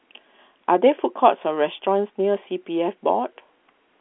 are there food courts or restaurants near C P F Board